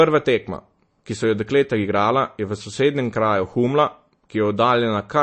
Prva tekma, ki so jo dekleta igrala, je v sosednjem kraju Humla, ki je oddaljena